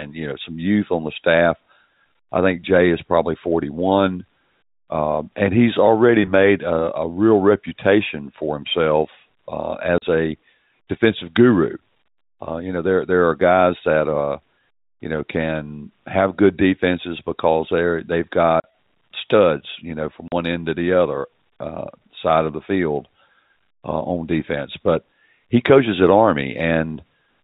and you know some youth on the staff. I think Jay is probably 41. Um, and he's already made a, a real reputation for himself uh, as a defensive guru. Uh, you know, there there are guys that uh, you know can have good defenses because they're they've got studs, you know, from one end to the other uh, side of the field uh, on defense. But he coaches at Army, and